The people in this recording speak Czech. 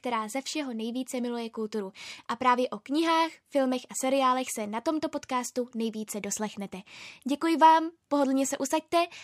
která ze všeho nejvíce miluje kulturu. A právě o knihách, filmech a seriálech se na tomto podcastu nejvíce doslechnete. Děkuji vám, pohodlně se usaďte